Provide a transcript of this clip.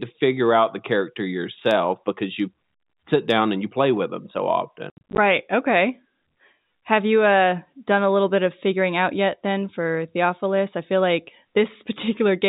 to figure out the character yourself because you sit down and you play with them so often. Right. Okay. Have you uh, done a little bit of figuring out yet then for Theophilus? I feel like this particular